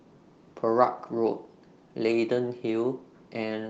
Perak Road Leyden Hill and